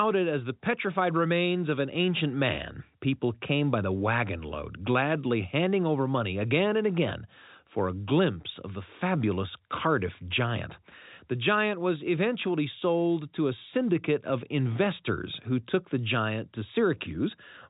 touted as the petrified remains of an ancient man, people came by the wagon load, gladly handing over money again and again for a glimpse of the fabulous Cardiff giant. The giant was eventually sold to a syndicate of investors who took the giant to Syracuse,